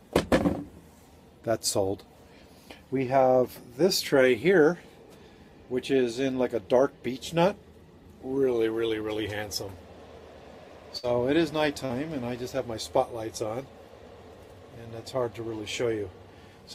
That's sold. We have this tray here, which is in like a dark beech nut. Really, really, really handsome. So it is nighttime and I just have my spotlights on and that's hard to really show you.